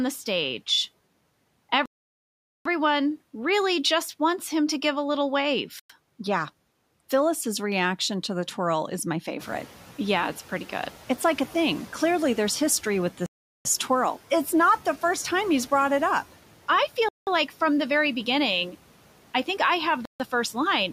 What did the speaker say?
the stage. Everyone really just wants him to give a little wave. Yeah. Phyllis's reaction to the twirl is my favorite. Yeah, it's pretty good. It's like a thing. Clearly, there's history with this twirl. It's not the first time he's brought it up. I feel like from the very beginning, I think I have the first line,